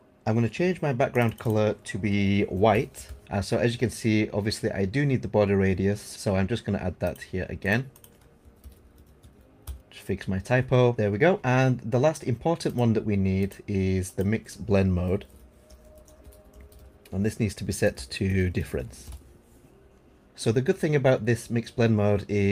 I'm going to change my background color to be white. Uh, so as you can see, obviously I do need the border radius, so I'm just going to add that here again fix my typo. There we go. And the last important one that we need is the mix blend mode. And this needs to be set to difference. So the good thing about this mix blend mode